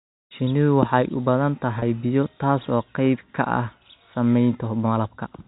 Shinnidu waxay u baahan tahay biyo taasoo qayb ka ah samaynta malabka.